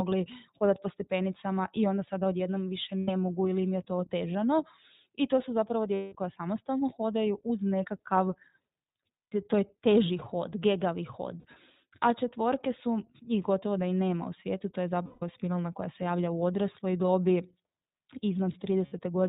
mogli hodati po stepenicama i onda sada odjednom više ne mogu ili im je to otežano. I to su zapravo djeca koja samostalno hodaju uz nekakav, to je teži hod, gegavi hod. A četvorke su, njih gotovo da i nema u svijetu, to je zapravo spinalna koja se javlja u odrasloj dobi, iznad 30.